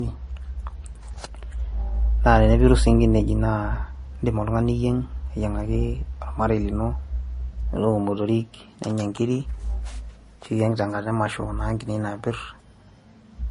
naa tenepiru sii nkinejik naa indim oltung'ani niyieng' ayieng'aki ormarei lino neok imotorik nenya nkiri ashu iyieng' tenkata emasho enkine napirr